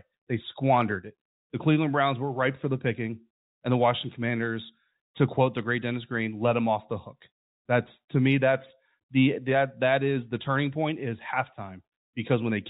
They squandered it. The Cleveland Browns were ripe for the picking, and the Washington Commanders, to quote the great Dennis Green, let them off the hook. That's to me, that's the that that is the turning point is halftime because when they